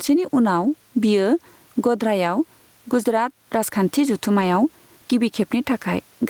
मोनसेनि उनाव, बियो ग'ध्रायाव गुजरात राजखान्थि जथुममायाव गिबिखेबनि थाखाय